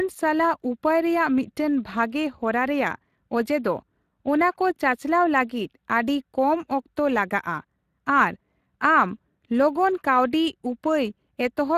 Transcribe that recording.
ᱥᱟᱞᱟᱜ ᱩᱯᱟᱹᱭ ᱨᱮᱭᱟᱜ ᱢᱤᱫᱴᱟᱝ ᱵᱷᱟᱜᱮ ᱦᱚᱨᱟ ᱨᱮᱭᱟᱜ ᱚᱡᱮ ᱫᱚ ᱚᱱᱟ ᱠᱚ ᱪᱟᱪᱟᱞᱟᱣ ᱞᱟᱹᱜᱤᱫ ᱟᱹᱰᱤ ᱠᱚᱢ ᱚᱠᱛᱚ ᱞᱟᱜᱟᱜᱼᱟ ᱟᱨ ᱟᱢ ᱞᱚᱜᱚᱱ ᱠᱟᱹᱣᱰᱤ ᱩᱯᱟᱹᱭ ᱮᱛᱚᱦᱚᱵ